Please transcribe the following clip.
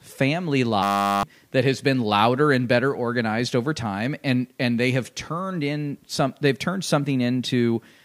family lobby that has been louder and better organized over time, and and they have turned in some. They've turned something into.